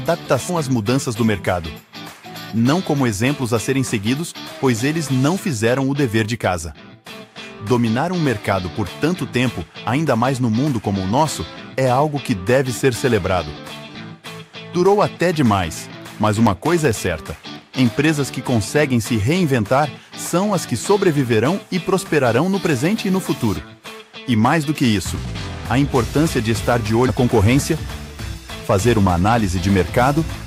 adaptação às mudanças do mercado. Não como exemplos a serem seguidos, pois eles não fizeram o dever de casa. Dominar um mercado por tanto tempo, ainda mais no mundo como o nosso, é algo que deve ser celebrado. Durou até demais, mas uma coisa é certa: Empresas que conseguem se reinventar são as que sobreviverão e prosperarão no presente e no futuro. E mais do que isso, a importância de estar de olho concorrência, fazer uma análise de mercado,